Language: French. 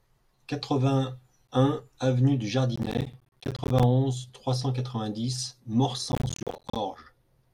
quatre-vingt-un avenue du Jardinet, quatre-vingt-onze, trois cent quatre-vingt-dix, Morsang-sur-Orge